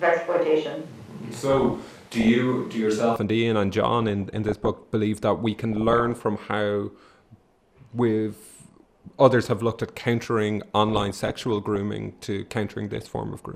exploitation mm-hmm. so do you do yourself and Ian and John in, in this book believe that we can learn from how with others have looked at countering online sexual grooming to countering this form of